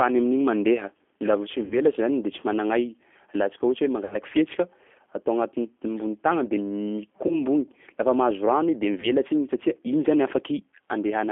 ahafahany amin'igny mandeha, laha vao tsy mivelatsy zany igny de tsy managn'ay. Alantsika ohatsy hoe mangalaky fia antsika atao agnatin'ny m- ambonin'ny tagnany de mikombo igny. Lafa mahazo rano i de mivelatsy igny satsia igny zany afaky andehanany